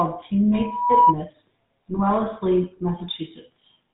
called Teammates Fitness in Wellesley, Massachusetts.